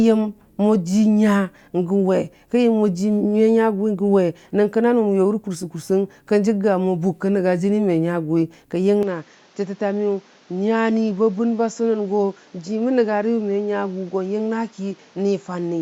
yəm mo jii nya gən we kən yəm mo jii me nyagʊwi gən we, nyinke nanʊ mən yʊrəgə kursə kursəng, kən jigga mo bʊk kən nənga jinii me nyagʊ wi, kən yingna, chiteta miyu nya ni ba bən ba sʊnəngo jii mən nəngari me nyagʊ go yəngna ki nii fanni,